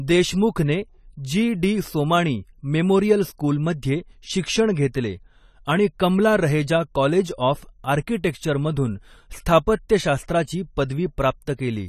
देशमुखने G. D. Somani memorial स्कूलमध्ये शिक्षण घेतले आणि कमला रहेजा कॉलेज ऑफ आर्किटेक्चरमधून स्थापत्यशास्त्राची पदवी प्राप्त केली.